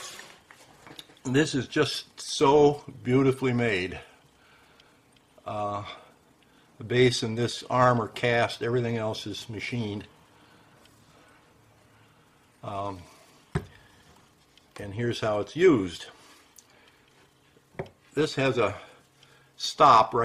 This is just so beautifully made. Uh, the base and this arm are cast, everything else is machined. Um, and here's how it's used. This has a stop right